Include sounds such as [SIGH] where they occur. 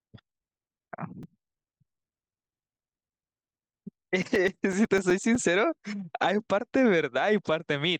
[LAUGHS] Si te soy sincero, hay parte verdad y parte